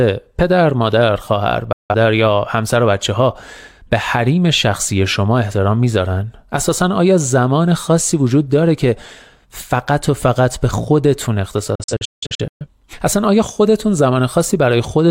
پدر مادر خواهر برادر یا همسر و بچه ها به حریم شخصی شما احترام میذارن اساسا آیا زمان خاصی وجود داره که فقط و فقط به خودتون اختصاص داشته باشه اصلا آیا خودتون زمان خاصی برای خودتون